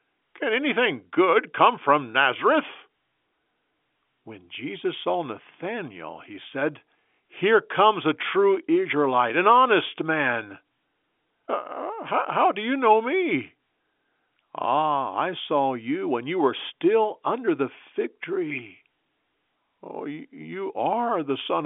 Can anything good come from Nazareth? When Jesus saw Nathanael, he said, Here comes a true Israelite, an honest man. Uh, how, how do you know me? Ah, I saw you when you were still under the fig tree. Oh, you are the Son